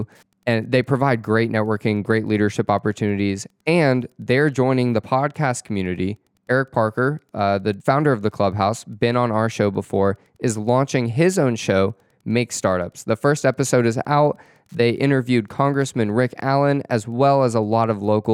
And they provide great networking, great leadership opportunities. And they're joining the podcast community. Eric Parker, uh, the founder of the Clubhouse, been on our show before, is launching his own show Make Startups. The first episode is out. They interviewed Congressman Rick Allen as well as a lot of local